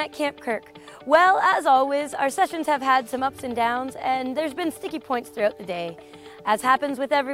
at Camp Kirk? Well, as always, our sessions have had some ups and downs, and there's been sticky points throughout the day. As happens with